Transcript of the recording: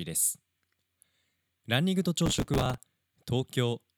ーですランニングと朝食は東京